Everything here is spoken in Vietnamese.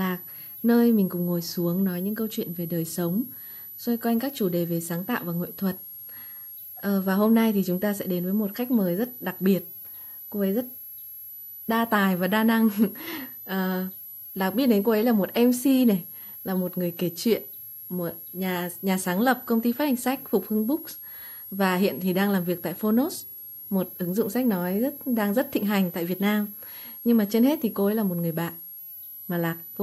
Lạc, nơi mình cùng ngồi xuống nói những câu chuyện về đời sống, xoay quanh các chủ đề về sáng tạo và nghệ thuật. À, và hôm nay thì chúng ta sẽ đến với một khách mời rất đặc biệt. Cô ấy rất đa tài và đa năng. À, Lạc biết đến cô ấy là một MC này, là một người kể chuyện, một nhà nhà sáng lập công ty phát hành sách Phục Hưng Books và hiện thì đang làm việc tại Phonos một ứng dụng sách nói rất đang rất thịnh hành tại Việt Nam. Nhưng mà trên hết thì cô ấy là một người bạn mà Lạc vô